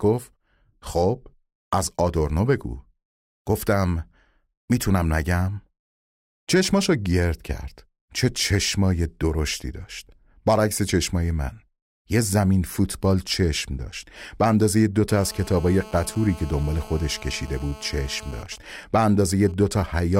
گفت خب از آدورنو بگو گفتم میتونم نگم چشماشو گرد کرد چه چشمای درشتی داشت برعکس چشمای من یه زمین فوتبال چشم داشت به اندازه دوتا از کتابای قطوری که دنبال خودش کشیده بود چشم داشت به اندازه دوتا حیات